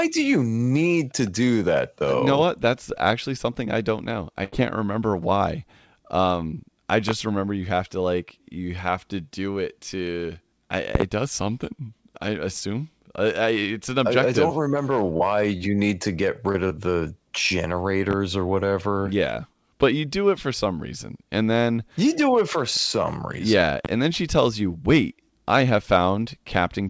do you need to do that though? You know what? That's actually something I don't know. I can't remember why. Um, I just remember you have to like you have to do it to. I, it does something. I assume. I, I, it's an objective. I, I don't remember why you need to get rid of the generators or whatever. Yeah, but you do it for some reason, and then you do it for some reason. Yeah, and then she tells you, "Wait, I have found Captain